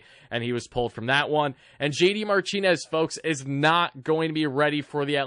and he was pulled from that one. And JD Martinez, folks, is not going to be ready for the